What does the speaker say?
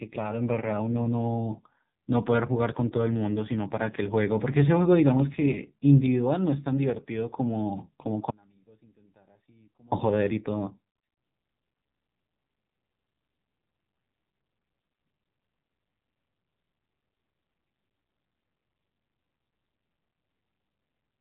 claro, en verdad uno no, no poder jugar con todo el mundo, sino para que el juego, porque ese juego digamos que individual no es tan divertido como, como con joder y todo.